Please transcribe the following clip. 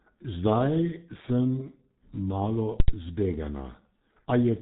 Zdaj sem malo zbegana, a je